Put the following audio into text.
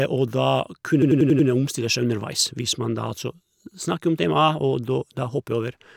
å da kunne omstille seg underveis hvis man da altså snakke om tema A og då da hoppe over